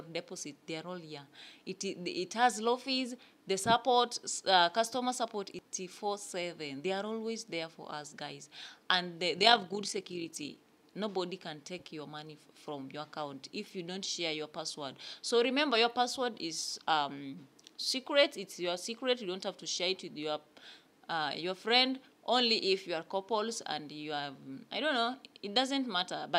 deposit, they are all here. It, it has low fees. The support, uh, customer support is 24-7. They are always there for us, guys. And they, they have good security nobody can take your money from your account if you don't share your password so remember your password is um, secret it's your secret you don't have to share it with your uh, your friend only if you are couples and you have i don't know it doesn't matter